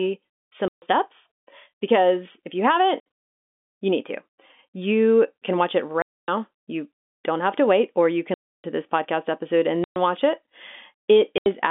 simple steps? Because if you haven't, you need to. You can watch it right now. You don't have to wait, or you can to this podcast episode and then watch it. It is